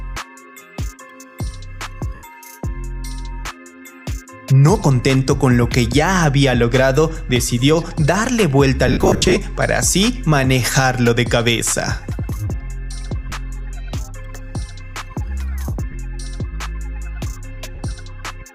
No contento con lo que ya había logrado, decidió darle vuelta al coche para así manejarlo de cabeza.